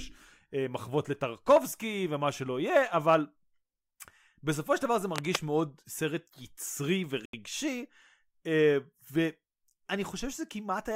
אה, מחוות לטרקובסקי ומה שלא יהיה, אבל בסופו של דבר זה מרגיש מאוד סרט יצרי ורגשי, אה, ואני חושב שזה כמעט היה